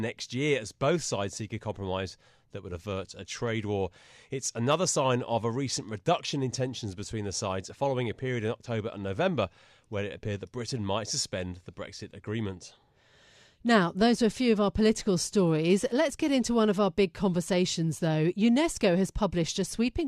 next year as both sides seek a compromise that would avert a trade war. It's another sign of a recent reduction in tensions between the sides following a period in October and November where it appeared that Britain might suspend the Brexit agreement. Now, those were a few of our political stories. Let's get into one of our big conversations, though. UNESCO has published a sweeping